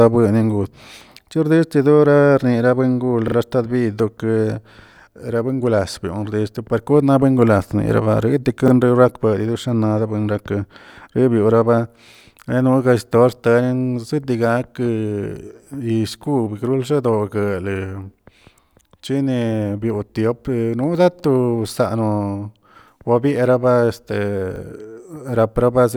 rechorabueningo, cherdechedora nera buengola bid dokeə ra buenglasloon nixtokabuen rabayrorast nad buerake ribioraba, nenogaxtoys bezitegak dillkobgon adogue lechine biotiope wadatosano wabieraba este rapraba